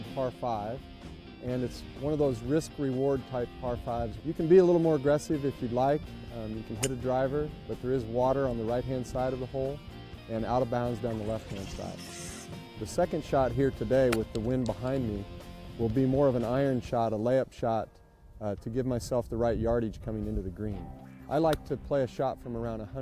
par five, and it's one of those risk reward type par fives. You can be a little more aggressive if you'd like. Um, you can hit a driver, but there is water on the right hand side of the hole and out of bounds down the left hand side. The second shot here today with the wind behind me will be more of an iron shot, a layup shot, uh, to give myself the right yardage coming into the green. I like to play a shot from around 100